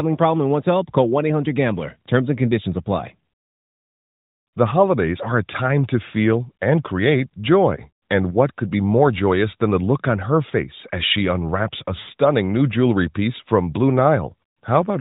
problem and wants help, call 1 800 Gambler. Terms and conditions apply. The holidays are a time to feel and create joy. And what could be more joyous than the look on her face as she unwraps a stunning new jewelry piece from Blue Nile? How about